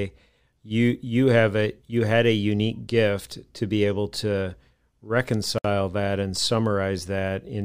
you you have a you had a unique gift to be able to reconcile that and summarize that